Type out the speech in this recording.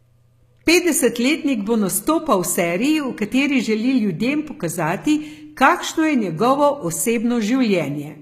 Petdesetletnik bo nastopal v seriji, v kateri želi ljudem pokazati, kakšno je njegovo osebno življenje.